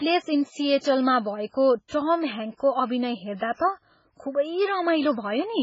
In Seattle" मा भएको Tom ह्याङ्कको अभिनय हेर्दा त खुबै रमाइलो भयो नि।